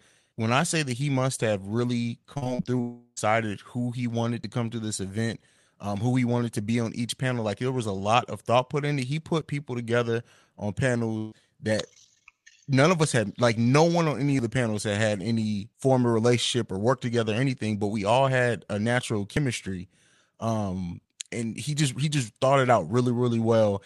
When I say that he must have really combed through decided who he wanted to come to this event, um, who he wanted to be on each panel, like there was a lot of thought put into. He put people together on panels that none of us had like no one on any of the panels had had any former relationship or worked together or anything but we all had a natural chemistry um and he just he just thought it out really really well